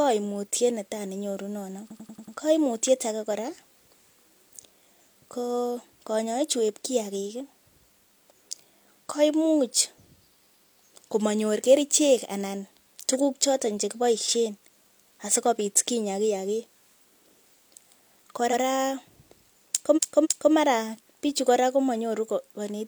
kaimutiet netai nenyoru nono. Kaimutiet age kora ko kanyoik chu eb kiyagik koimuch komanyor kerichek anan tuguk choto che kiboisie asikobit kinya kiyagik kora komara bichu komanyoru